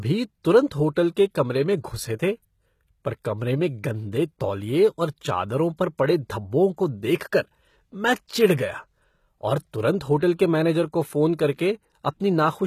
अभी तुरंत होटल के कमरे में घुसे थे पर कमरे में गंदे तौलिए और चादरों पर पड़े धब्बों को देख कर मैं चिढ़ गया और तुरंत होटल के मैनेजर को फोन करके अपनी नाखुशी